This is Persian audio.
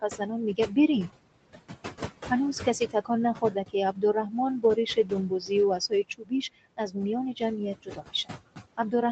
زنان میگه بریم هنوز کسی تکان نخورده که عبدالرحمن باریش ریش دنبوزی و اسای چوبیش از میان جمعیت جدا میشه. عبدالرحمن